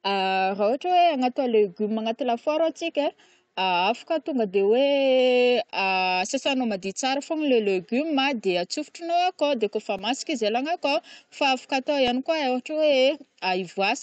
Ra ôhatra oe agnatao légumes agnaty la for antsika ai, afaka tonga de oe sasagna madio tsara fogna le légumes a, de atsofotronao akao de kô fa masaka izy alagna akao, fa afaka atao ihany kô ôhatra oe ivoasagna